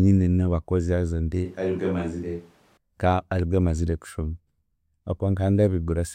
nyine n'abakozi haza nde- aribwe mazire ka- aribwe mazire kushoma ahaakuba kandabigura